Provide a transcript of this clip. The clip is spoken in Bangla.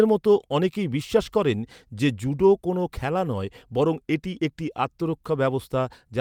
মতো অনেকেই বিশ্বাস করেন যে, জুডো কোনও খেলা নয়, বরং এটি একটি আত্মরক্ষা ব্যবস্থা, যা